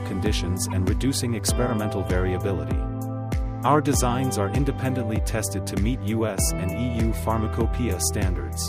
conditions and reducing experimental variability. Our designs are independently tested to meet US and EU pharmacopoeia standards.